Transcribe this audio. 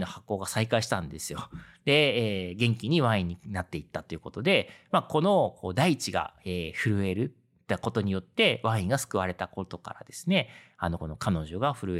の発酵が再開したんですよ。で、えー、元気にワインになっていったということで、まあ、このこう大地が、えー、震えるったことによってワインが救われたことからですね、あの、この彼女が震